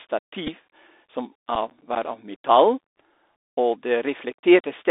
stativ som av var av metall, og det reflekterte